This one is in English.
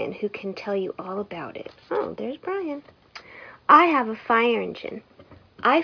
who can tell you all about it. Oh, there's Brian. I have a fire engine. I